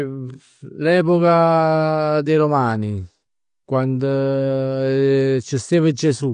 l'epoca dei romani. Quand ci stev Gesù,